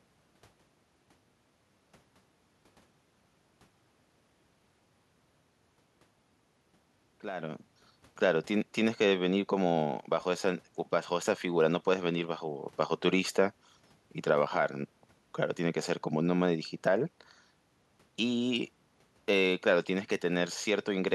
Claro, claro, tien- tienes que venir como bajo esa, bajo esa figura. No puedes venir bajo, bajo turista y trabajar. ¿no? Claro, tiene que ser como nómada digital. Y eh, claro, tienes que tener cierto ingreso.